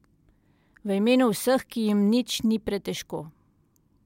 V imenu vseh, ki jim nič ni pretežko.